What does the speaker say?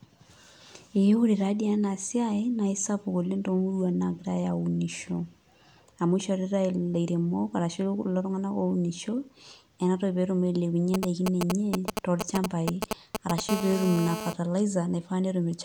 Ee ore taadii ena siai naa sapuk oleng' toomuruan naagirai aunisho amu ishoritai ilairemok arashu kulo tung'anak ounisho ena toki pee etum ailepunyie indaikin enye tolchambai arashu pee etum ina fertilizer naifaa pee etum ilchambai.